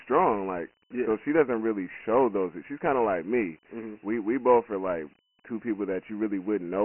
strong. Like yeah. so, she doesn't really show those. She's kind of like me. Mm-hmm. We we both are like two people that you really wouldn't know